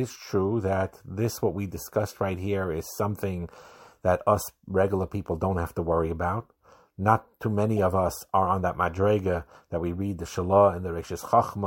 is true, that this, what we discussed right here, is something that us regular people don't have to worry about. Not too many of us are on that madrega that we read the Shalah and the Rishis Chachma